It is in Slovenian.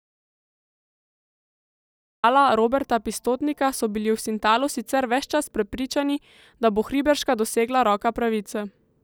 Sintala Roberta Pistotnika so bili v Sintalu sicer ves čas prepričani, da bo Hriberška dosegla roka pravice.